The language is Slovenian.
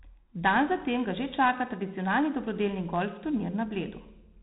Dan za tem ga že čaka tradicionalni dobrodelni golf turnir na Bledu.